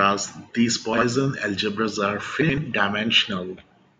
these Poisson algebras are finite-dimensional.